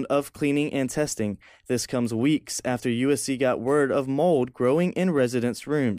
of cleaning and testing. This comes weeks after USC got word of mold growing in residence rooms.